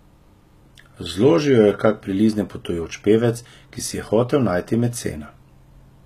Zložil jo je kak priliznjen potujoč pevec, ki si je hotel najti mecena.